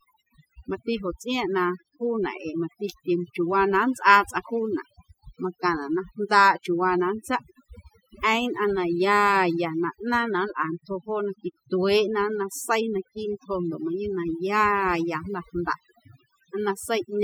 mati joꞌ tsꞌiaaⁿꞌ na juunaꞌ ee mati tie chuwaa na nntsꞌaa tsꞌaⁿ juunaꞌ macaⁿnaꞌ na jndaaꞌ chiuuwaa na nntsaꞌ ñꞌeeⁿꞌ nnꞌaⁿ na ya ya ꞌnaaⁿ na nlꞌa tjo joona quitueeꞌna nnaⁿ seii naquiiꞌ ntjo ndoꞌ mayuuꞌ na ya ya jnda̱ jndaꞌ nnaⁿ seiiꞌñeeⁿ